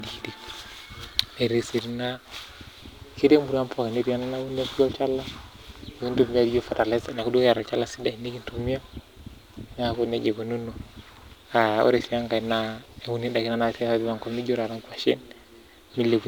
aidikidik netii sii enankae napiki olchala neitokini apik fertilizer nikintumia neeku nejia eikunono naa ore sii enkae naa keuni ndaiki tiatua enkop naijio nkwashen milepunye